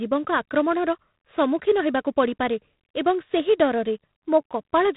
ଜୀବଙ୍କ ଆକ୍ରମଣର ସମ୍ମୁଖୀନ ହେବାକୁ ପଡ଼ିପାରେ ଏବଂ ସେହି ଡରରେ ମୋ କପାଳ